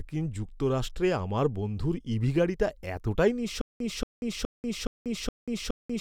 মার্কিন যুক্তরাষ্ট্রে আমার বন্ধুর ইভি গাড়িটা এতটাই নিঃশব্দ